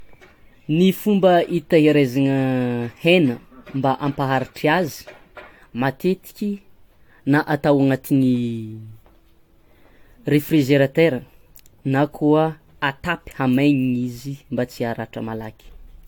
Ny fomba itaihiraizagna haina mba ampaharitry azy matetiky na atao agnatin'ny réfrigerateur na koa atapy hamaignigny izy mba tsy haratra malaky.